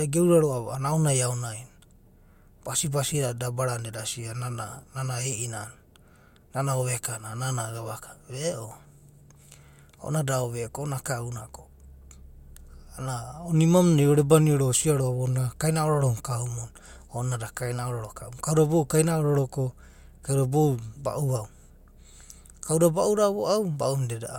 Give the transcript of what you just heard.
geura roa’va anana aonai aonaina. basi. basi da da eda bara eda sia. nana e’inana. nana oveka na, nana gavaka na. veo ona da oveka. ona kauna ko ona ia maurinanai orebanio roa’va osia roa’va. ona kaina ororo na kau muna. ona da kaina ororo kaumuna kauda bou da kaina ororo ko kauda baubau. Kauda baudada voau. baumuda eda